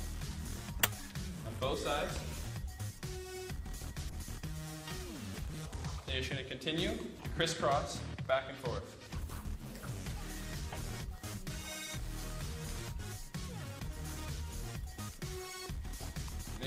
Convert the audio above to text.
on both sides. Then you're going to continue to crisscross back and forth.